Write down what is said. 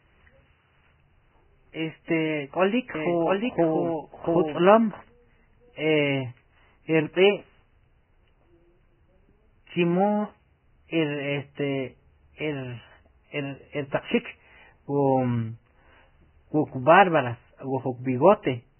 Este k'olik ju, ju, jutz'lom e rb'i' chimo e este e er ertaqxik wuk bárbaras wu jun kb'igote